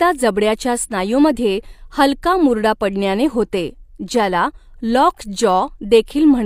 जबड्याच्या स्नायूमध्ये हलका मुरडा पडण्याने होते ज्याला लॉकजॉ देखील